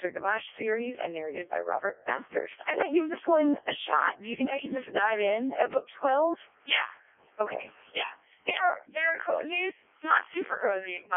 Gamache series and narrated by Robert Bathurst. I might give this one a shot. Do you think I can just dive in at book 12? Yeah, Okay. Yeah. They're they're cozies. Not super cozy, but